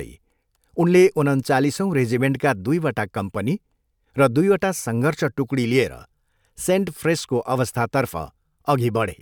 उनले उनन्चालिसौँ रेजिमेन्टका दुईवटा कम्पनी र दुईवटा सङ्घर्ष टुकडी लिएर सेन्ट फ्रेसको अवस्थातर्फ अघि बढे।